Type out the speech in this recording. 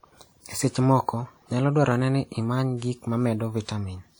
E seche moko, nyalo dwarore ni imany gik mamedo vitamin.